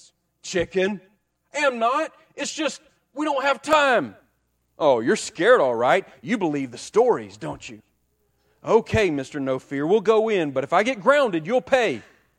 Chicken. am not. It's just we don't have time. Oh, you're scared, all right. You believe the stories, don't you? Okay, Mr. No Fear, we'll go in, but if I get grounded, you'll pay.